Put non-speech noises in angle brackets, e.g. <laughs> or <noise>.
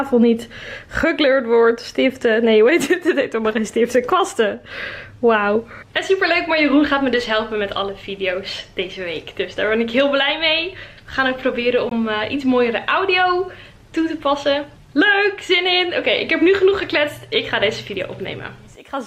tafel niet gekleurd wordt. Stiften. Nee, weet heet het? <laughs> Het heet allemaal geen stiften. Kwasten. Wauw. En superleuk, maar Jeroen gaat me dus helpen met alle video's deze week. Dus daar ben ik heel blij mee. We gaan ook proberen om eh, iets mooiere audio toe te passen. Leuk, zin in. Oké, ik heb nu genoeg gekletst. Ik ga deze video opnemen. Dus ik ga